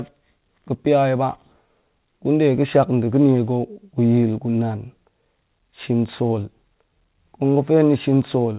ga̱ pia i ba̱. Gun nde ga̱ shak da̱ ga̱mega̱ gu yil gu nan, shir sol, ncong ga̱fe ni shin sol